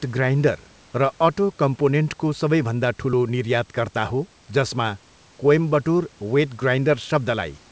grinder र auto कम्पोनेन्टको सबैभन्दा ठुलो निर्यातकर्ता हो जसमा कोइम्बटोर वेट ग्राइन्डर शब्दलाई